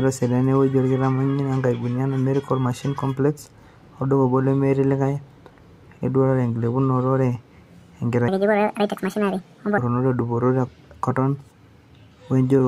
meitosidana eweji olkitamanyune o nkaibulu te Numerical Machining Complex (NMC), olduka obo lemetii likay leduaroto enkilepunoto ore enkitangejuko e Rivatex machinery o mponaroto edupoto e koton wenjoro